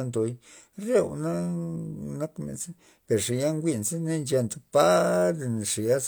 ndoy re jwa'na nak men za per xaya njwi'n za na nchenta pa xaya